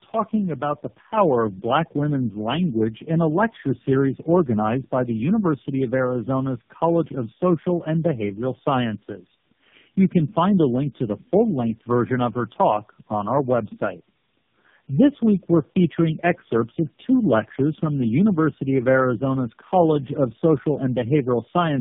talking about the power of black women's language in a lecture series organized by the University of Arizona's College of Social and Behavioral Sciences. You can find a link to the full length version of her talk on our website. This week, we're featuring excerpts of two lectures from the University of Arizona's College of Social and Behavioral Sciences